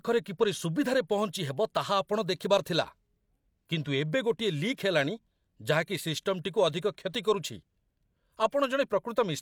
ପାଖରେ କିପରି ସୁବିଧାରେ ପହଞ୍ଚି ହେବ ତାହା ଆପଣ ଦେଖିବାର ଥିଲା, କିନ୍ତୁ ଏବେ ଗୋଟିଏ ଲିକ୍ ହେଲାଣି ଯାହାକି ସିଷ୍ଟମଟିକୁ ଅଧିକ କ୍ଷତି କରୁଛି! ଆପଣ ଜଣେ ପ୍ରକୃତ